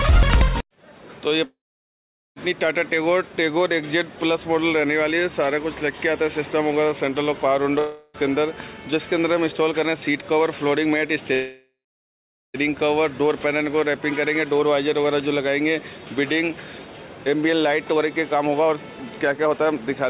तो ये अपनी Tata Tigor Tigor XZ plus model रहने वाली है सारा कुछ लग के आता है सिस्टम वगैरह सेंट्रल लॉक पावर विंडो इसके अंदर जो इसके अंदर हम इंस्टॉल कर रहे हैं seat cover flooring mat steering cover door panel को रैपिंग करेंगे डोर वाइजर वगैरह जो लगाएंगे बिडिंग एम लाइट वगैरह के काम होगा और क्या क्या होता है दिखाते